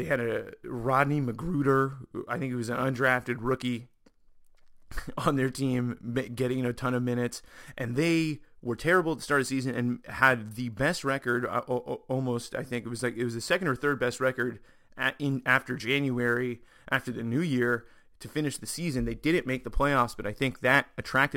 had a Rodney McGruder I think he was an undrafted rookie on their team getting a ton of minutes and they were terrible at the start of the season and had the best record uh, almost I think it was like it was the second or third best record in after January, after the new year to finish the season. They didn't make the playoffs, but I think that attracted